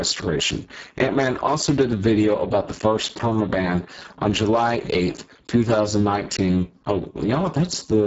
restoration. Ant-Man also did a video about the first permaban on July 8th, 2019. Oh, you know what? That's the